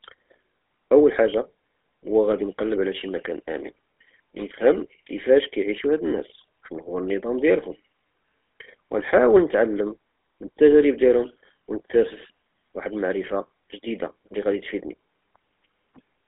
أول حاجة هو نقلب على شي مكان آمن ونشوف كيفاش كيعيشو هد الناس ونفهم النظام ديالهم، عنحاول نتعلم من التجارب ديالهم ونكتسب واحد المعرفة جديدة لي غدي تفيدني.